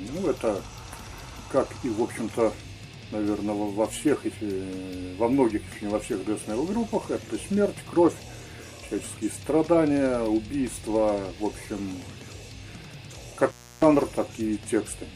ну, это как и, в общем-то, наверное, во всех, если, э, во многих, если не во всех десмейл группах, это смерть, кровь, Всяческие страдания, убийства, в общем, какой жанр, такие тексты.